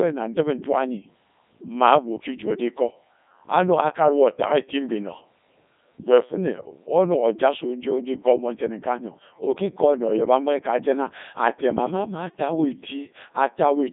na ndip-enju anyi mma wue oki ji oni kor a nok akara otak-eti mbi nor, wue fen-ne, onok ojak se oji kor monche nenkae ahyo, oki kor-eh na oyebambinghe ka jen-na, atem a ma mma ata wue eti, ata wue